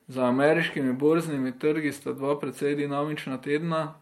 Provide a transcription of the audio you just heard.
Za ameriškimi borznimi trgi sta dva precej dinamična tedna.